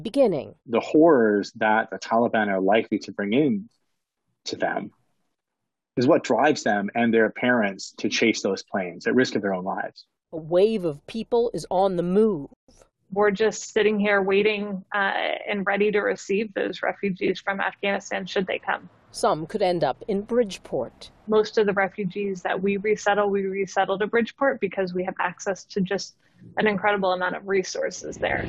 beginning. The horrors that the Taliban are likely to bring in to them is what drives them and their parents to chase those planes at risk of their own lives. A wave of people is on the move. We're just sitting here waiting uh, and ready to receive those refugees from Afghanistan should they come. Some could end up in Bridgeport. Most of the refugees that we resettle, we resettle to Bridgeport because we have access to just an incredible amount of resources there.